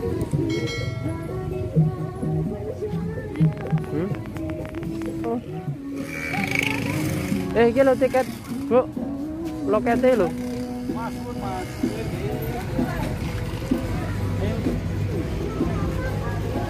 Hmm? Oh. Eh, iki tiket, Bu. Lokete lo. Ini